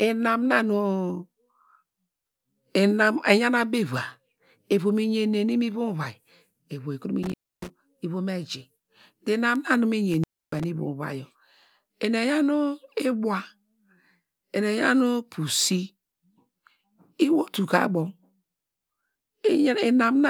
inam na nu, inam iyan abo- iva, ivu mu yen na eni mu ivom uvai, iyin ibua, eni eyan nu possy, iwotu ka abo, inam